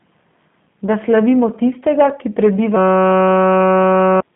Da slavimo tistega, ki prebiva